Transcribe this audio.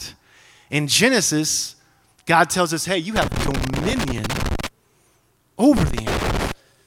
in Genesis, God tells us, hey, you have dominion over the animals.